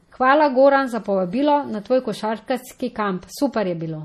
Hvala, Goran, za povabilo na tvoj košarkarski kamp, super je bilo.